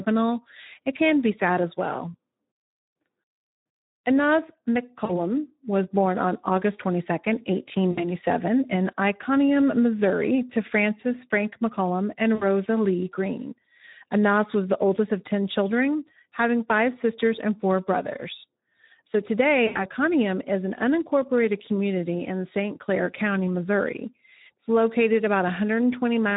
criminal, it can be sad as well. Enos McCollum was born on August 22, 1897, in Iconium, Missouri, to Francis Frank McCollum and Rosa Lee Green. Enos was the oldest of 10 children, having five sisters and four brothers. So today, Iconium is an unincorporated community in St. Clair County, Missouri. It's located about 120 miles